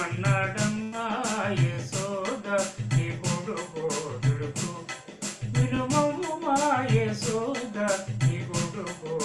చూడుమన్నాడమ్మా యశోద ఇప్పుడు కోదుడుకు వినుమము మా యశోద